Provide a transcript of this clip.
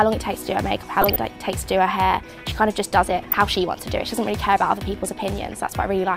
long it takes to do her makeup, how long it takes to do her hair. She kind of just does it how she wants to do it. She doesn't really care about other people's opinions. That's what I really like